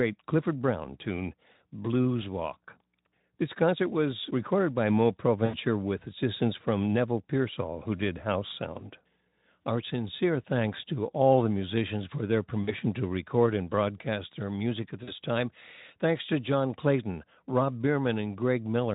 great Clifford Brown tune, Blues Walk. This concert was recorded by Mo Provencher with assistance from Neville Pearsall, who did house sound. Our sincere thanks to all the musicians for their permission to record and broadcast their music at this time. Thanks to John Clayton, Rob Bierman, and Greg Miller,